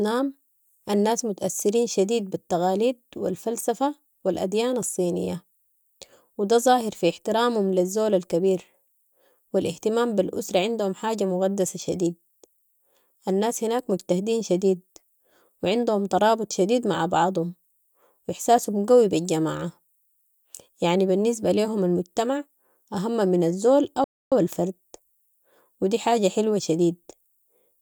فيتنام، الناس مت اثرين شديد بالتقاليد و الفلسفة و الاديان الصينية و ده ظاهر في احترامهم للزول الكبير و الاهتمام بالاسرة عندهم حاجة مقدسة شديد، الناس هناك مجتهدين شديد و عندهم ترابط شديد مع بعضهم و احساسهم قوي بالجماعة، يعني بالنسبة ليهم المجتمع اهم من الزول او الفرد و دي حاجة حلوة شديد،